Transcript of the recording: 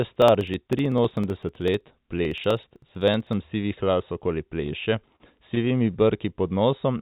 je star že triinosemdeset let, plešast, z vencem sivih las okoli pleše, s sivimi brki pod nosom,